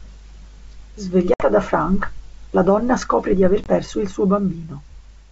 Svegliata da Frank, la donna scopre di aver perso il suo bambino.